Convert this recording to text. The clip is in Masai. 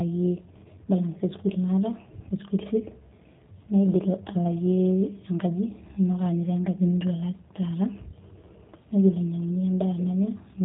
kalakie balance esukul naata ,naigil alakie enkaji amu kaanyita enkaji neitu alak taata ,naitoki ainyangunyie endaa nanya amu